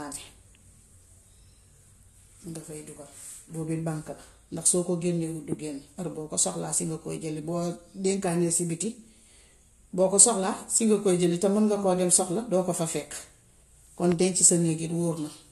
nga fay dugal. Boobit bànk la ndax soo ko génnewul du génn. Heure boo ko soxlaa ci nga koy si nga koy jëli. Boo denkaanee si biti. Soo ko soxlaa si nga koy jëli, te mun nga koo soxla doo ko fa fekk. Kon denc sa néeg it wóor na.